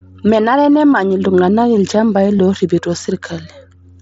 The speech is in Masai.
Menare nemany iltung'ana lchambai lorripito sirkali